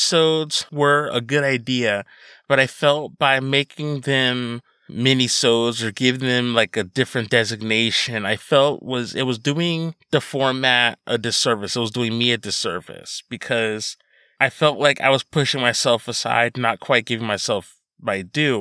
minisodes were a good idea, but I felt by making them minisodes or giving them like a different designation, I felt was it was doing the format a disservice. It was doing me a disservice because I felt like I was pushing myself aside, not quite giving myself my due.